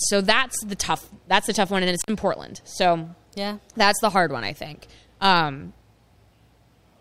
so that's the tough. That's the tough one, and it's in Portland. So yeah, that's the hard one, I think. Um,